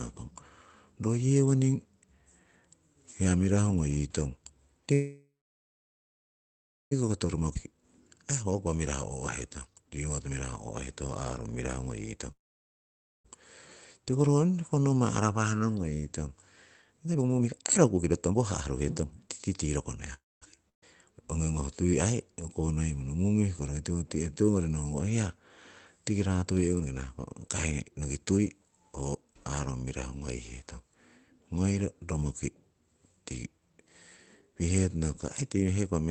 rorongakong. Ro yewoning hiya mirahu ngoyitong tiki koto romoki mumihki aii ho o'ko mirahu o'hetong, reward mirahu o'hetong ho aarung mirahu ngoyitong. Tiko ro onungno koh nommai aarung arapah ong ngoyitong, hoi mumih aii ro kukiro tong woh ha'ruhetong titi rokono yaki, ongingoh tui o'konoimono, mumih kiko roki tiwo tinghetong, towongori nokugun hiya tiki ratuwe'konoki nahkong ongkai roki tui aarung mirahu ngoihetong, ngoiro romoki tii pihetonoki yii tii heko